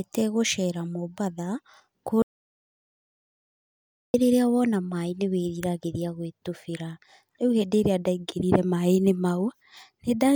gũcera Mombasa, kũrĩa rĩrĩa wona maĩ nĩ wĩriragĩria gwĩtubĩra. Rĩu hĩndĩ ĩrĩa ndaingĩrire maĩ-inĩ mau, nĩ